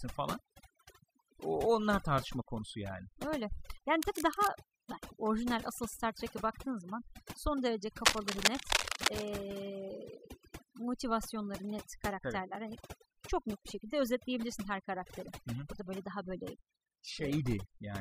falan? O onlar tartışma konusu yani. Öyle. Yani tabii daha yani orijinal asıl Star Trek'e baktığın zaman son derece kafaları net, e, motivasyonları net karakterler. Tabii. Hani çok net bir şekilde özetleyebilirsin her karakteri. Hı-hı. Burada böyle daha böyle şeydi yani.